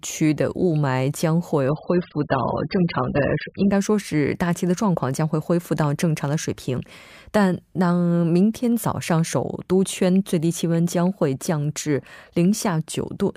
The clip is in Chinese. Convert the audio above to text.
区的雾霾将会恢复到正常的，应该说是大气的状况将会恢复到正常的水平。但当明天早上，首都圈最低气温将会降至零下九度，